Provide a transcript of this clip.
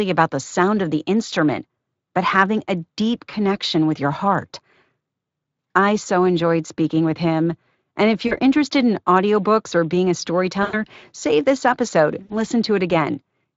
about the sound of the instrument, but having a deep connection with your heart. I so enjoyed speaking with him. And if interested in audiobooks or being a storyteller, save this episode, listen to it again.